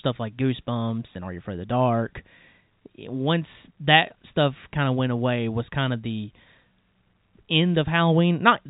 stuff like Goosebumps and Are You Afraid of the Dark. Once that stuff kind of went away, was kind of the end of Halloween. Not